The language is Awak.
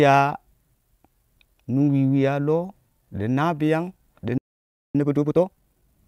dɪya ninwiwi a lɔ dɪ nabiyang nɪ